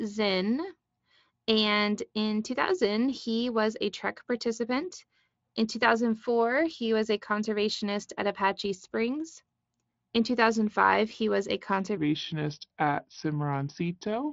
Zinn. And in 2000, he was a Trek participant. In 2004, he was a conservationist at Apache Springs. In 2005, he was a conservationist at Cimarroncito.